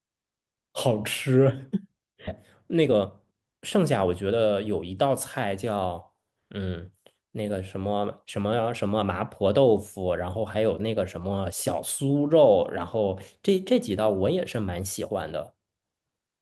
好吃。那个剩下我觉得有一道菜叫嗯，那个什么什么什么麻婆豆腐，然后还有那个什么小酥肉，然后这这几道我也是蛮喜欢的。